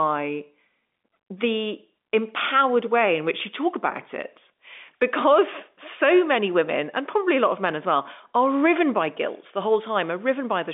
by the empowered way in which you talk about it. Because so many women, and probably a lot of men as well, are riven by guilt the whole time, are riven by the